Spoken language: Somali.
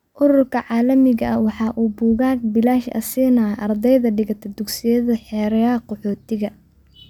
Ururka caalamiga ahi waxa uu buugaag bilaash ah siinayaa ardayda dhigata dugsiyada xeryaha qaxootiga.